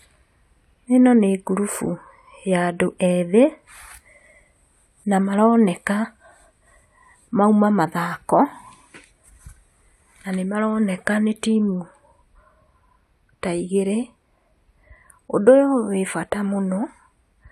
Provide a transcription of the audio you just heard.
Ĩno nĩ ngurubu ya andũ ethĩ na maraoneka mauma mathako. Na nĩmaroneka nĩ team ta igĩrĩ. Ũndũ ũyũ wĩ bata mũno,